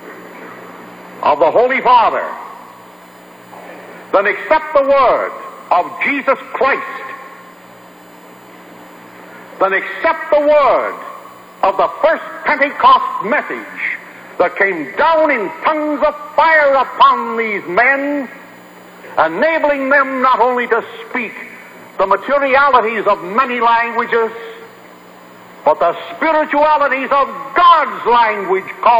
of the Holy Father, than accept the word of Jesus Christ, than accept the word of the first Pentecost message that came down in tongues of fire upon these men, enabling them not only to speak the materialities of many languages, but the spiritualities of God's language